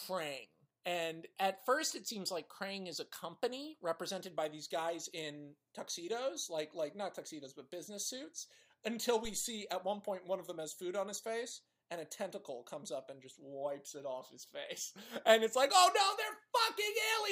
Krang. And at first it seems like Krang is a company represented by these guys in tuxedos, like like not tuxedos but business suits, until we see at one point one of them has food on his face and a tentacle comes up and just wipes it off his face. And it's like, "Oh no, they're fucking